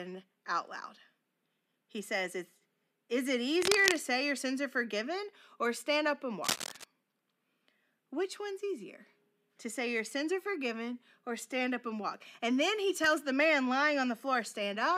out loud. He says, it's, Is it easier to say your sins are forgiven or stand up and walk? Which one's easier? To say your sins are forgiven or stand up and walk. And then he tells the man lying on the floor, Stand